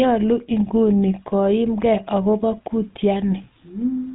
nyalun ikuni kimkeng akopa kuiten nii?